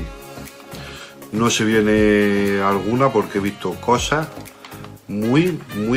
no se viene alguna porque he visto cosas muy, muy